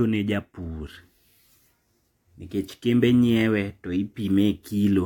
ne japur, nikech kembe nyiewe to ipime e kilo